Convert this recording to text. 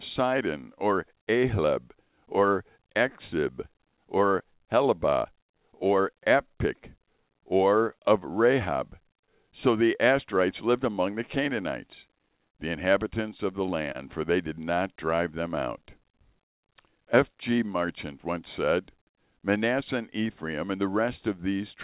Sidon, or Ahlab, or Achzib, or Helbah, or Aphik, or of Rehob. So the Asherites lived among the Canaanites, the inhabitants of the land, for they did not drive them out. F. G. Marchant once said, Manasseh and Ephraim and the rest of these